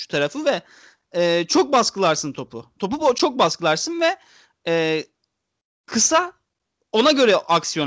tarafı ve e, çok baskılarsın topu. Topu çok baskılarsın ve e, kısa ona göre aksiyon